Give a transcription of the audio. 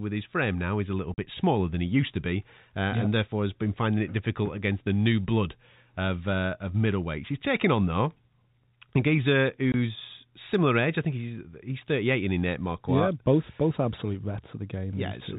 with his frame now, is a little bit smaller than he used to be, uh, yeah. and therefore has been finding it difficult against the new blood of uh, of middleweights. He's taking on though. And Gazer, who's similar age, I think he's he's 38 in net, Marquardt. Yeah, both both absolute vets of the game. Yeah, so